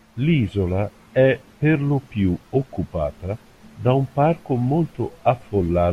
L'isola è per lo più occupata da un parco molto affollato